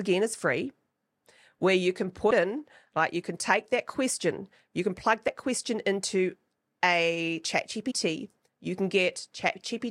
again is free, where you can put in, like, you can take that question, you can plug that question into a ChatGPT, you can get ChatGPT